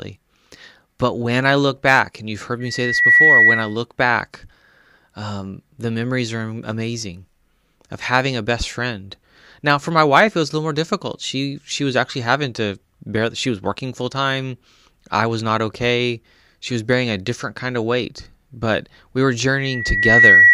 But when I look back, and you've heard me say this before, when I look back, um, the memories are amazing of having a best friend. Now, for my wife, it was a little more difficult. She she was actually having to bear. She was working full time. I was not okay. She was bearing a different kind of weight, but we were journeying together